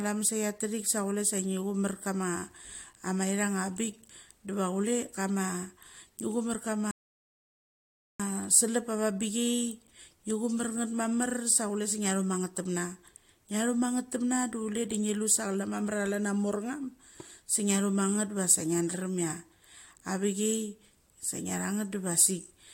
lameshaige chia threk sha lule sha nge chumar chama ama chirang avangbik deva lule chama, uge chumar chama shelat avabichai nge chumar nget mamar sha lule sha ngaru mang nget temna. Ngeru mang nget temma de lule de nge lu sha lamar chici amor ngam, sha ngaru mang nget vesa ngandaram chia ave chai chai ngrang nget de vesik